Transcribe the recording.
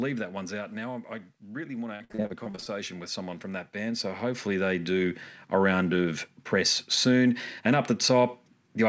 believe that one's out now. I really want to actually have a conversation with someone from that band, so hopefully they do a round of press soon. And up the top, the